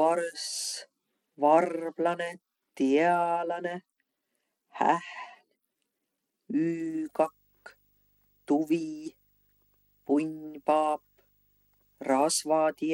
Varõs, varblanõ, tialanõ, hähn, üükakk, tuvi, punnpaap, rasvatialanõ,